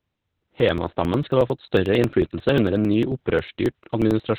Hema-stammen skal ha fått større innflytelse under en ny opprørsstyrt administrasjon.